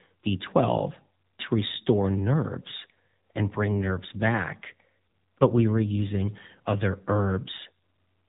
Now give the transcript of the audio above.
B12 to restore nerves and bring nerves back, but we were using other herbs,